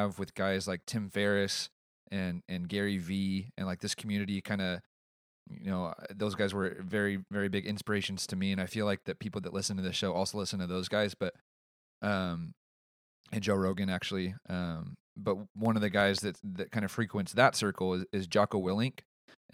have with guys like Tim Ferriss and and Gary V and like this community kind of you know uh, those guys were very very big inspirations to me and i feel like that people that listen to this show also listen to those guys but um and joe rogan actually um but one of the guys that that kind of frequents that circle is, is jocko willink